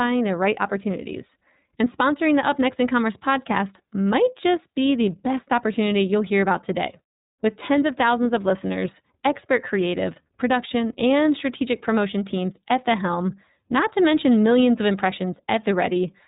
the right opportunities. And sponsoring the Up Next in Commerce podcast might just be the best opportunity you'll hear about today. With tens of thousands of listeners, expert creative, production, and strategic promotion teams at the helm, not to mention millions of impressions at the ready,